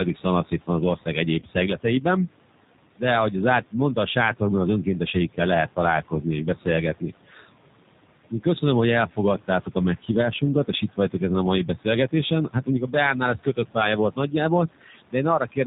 pedig szanaszét van az ország egyéb szegleteiben de ahogy az át, mondta a sátorban, az önkénteseikkel lehet találkozni és beszélgetni. Köszönöm, hogy elfogadtátok a meghívásunkat, és itt vagytok ezen a mai beszélgetésen. Hát mondjuk a Beánnál ez kötött pálya volt nagyjából, de én arra kérnélek